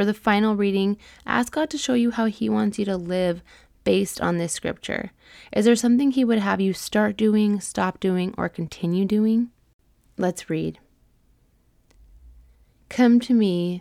the final reading, ask God to show you how He wants you to live based on this scripture? Is there something He would have you start doing, stop doing, or continue doing? Let's read. Come to me,